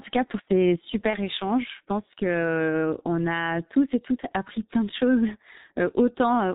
tout cas pour ces super échanges. Je pense que euh, on a tous et toutes appris plein de choses, euh, autant euh,